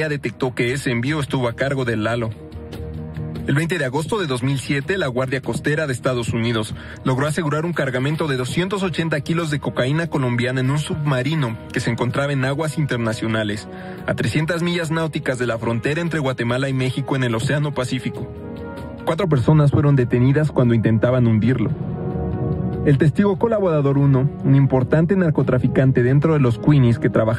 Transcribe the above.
DEA detectó que ese envío estuvo a cargo del Lalo, el 20 de agosto de 2007, la Guardia Costera de Estados Unidos logró asegurar un cargamento de 280 kilos de cocaína colombiana en un submarino que se encontraba en aguas internacionales, a 300 millas náuticas de la frontera entre Guatemala y México en el Océano Pacífico. Cuatro personas fueron detenidas cuando intentaban hundirlo. El testigo colaborador 1, un importante narcotraficante dentro de los Queenies que trabajaba